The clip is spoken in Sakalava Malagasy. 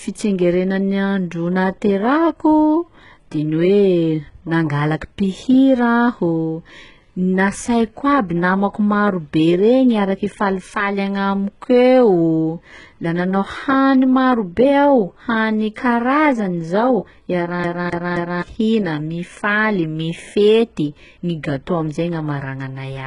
fitsingerenan'ny andro nahaterahako de ny hoe: nangalaky mpihira aho, nasaiko aby namako marobe regny hiaraka hifalifaly agn'amiko eo, la nanao hany marobe aho, hany karazany zao iarahanay mihina, mifaly, mifety, ny gâteau am'izay gny amaragnanay